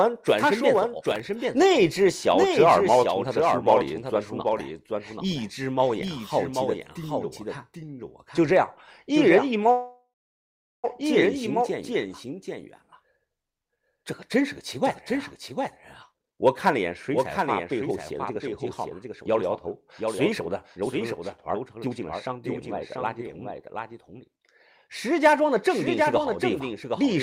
他说完，转身便走。那只小折耳猫从他的书包里钻出脑袋，一只猫眼好奇的盯着我看。就这样，一人一猫渐行渐远。这可真是个奇怪的人啊！我看了眼水彩画背后写的这个手机号码，摇了摇头，随手的揉成了纸团，丢进了商店外的垃圾桶里。石家庄的正定是个好地方，历